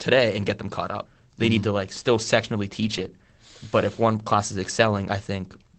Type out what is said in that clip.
today and get them caught up. They mm-hmm. need to mm-hmm. like still sectionally teach it. But if one class is excelling, I think